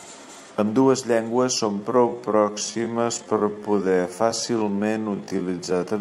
Ambdues llengües són prou pròximes per a poder, fàcilment, utilitzar